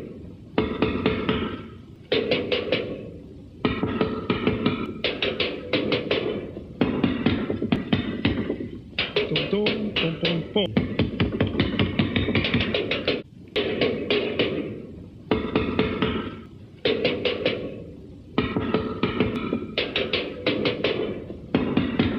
Tum, tum, tum, tum, pum.